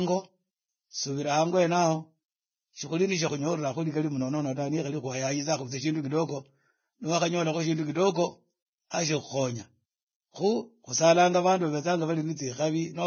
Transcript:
subila hango hene aho sti khuli tsya khunyola khu ligari mnonono ta ntarhi khwikhayakhayitsa shindu kidogo ni wakhaba unyola shindu kidogo akhikhukhonya. Khu khusalanga bandu babezanga bali ne tsikhavi noho